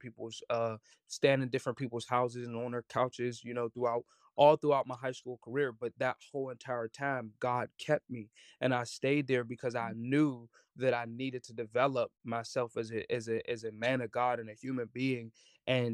people's uh, standing different people's houses and on their couches, you know, throughout all throughout my high school career. But that whole entire time, God kept me, and I stayed there because I mm. knew that I needed to develop myself as a as a as a man of God and a human being, and